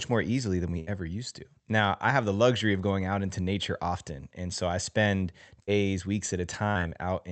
more easily than we ever used to. Now, I have the luxury of going out into nature often, and so I spend days, weeks at a time out